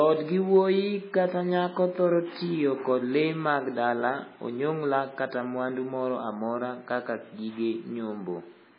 Joodgi wuoyi kata nyako thoro tiyo kod lee mag dala, onyongla, kata mwandu moro amora kaka gige nyombo.